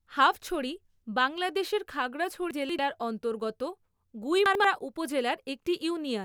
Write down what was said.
হাফছড়ি বাংলাদেশের খাগড়াছড়ি জেলার অন্তর্গত গুইমারা উপজেলার একটি ইউনিয়ন।